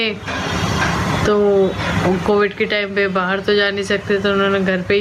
थे तो कोविड के टाइम पे बाहर तो जा नहीं सकते तो उन्होंने घर पे ही